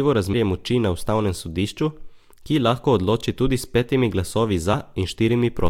razmerje moči na ustavnem sodišču, ki lahko odloči tudi s petimi glasovi za in štirimi